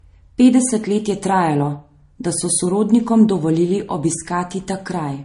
Petdeset let je trajalo, da so sorodnikom dovolili obiskati ta kraj.